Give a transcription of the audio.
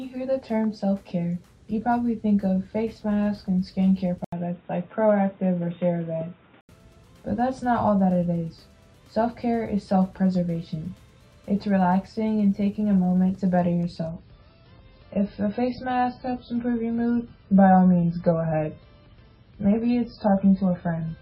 you hear the term self-care, you probably think of face masks and skincare products like Proactiv or CeraVe. But that's not all that it is. Self care is self preservation. It's relaxing and taking a moment to better yourself. If a face mask helps improve your mood, by all means go ahead. Maybe it's talking to a friend,